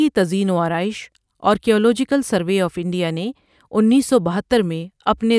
کی تزئین و آرائش، آرکیالوجیکل سروے آف انڈیا نے انیس سو بہتر میں اپنے